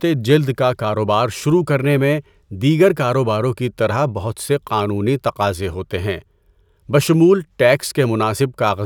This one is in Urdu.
جلد کا کاروبار شروع کرنے میں دیگر کاروباروں کی طرح بہت سے قانونی تقاضے ہوتے ہیں، بشمول ٹیکس کے مناسب کاغذات